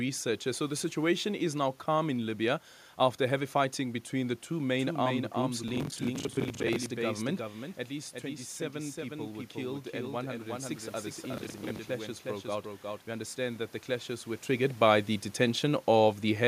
researcher. So, the situation is now calm in Libya after heavy fighting between the two main armed groups linked to Tripoli based government. At least 27 people were killed and 106 others injured when clashes broke out. We understand that the clashes were triggered by the detention of the head